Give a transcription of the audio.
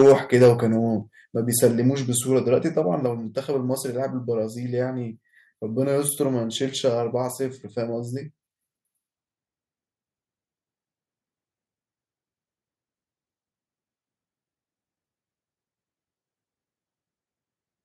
روح كده وكانوا ما بيسلموش بسهولة دلوقتي طبعا لو المنتخب المصري لعب البرازيل يعني ربنا يستر ما نشيلش 4-0 فاهم قصدي؟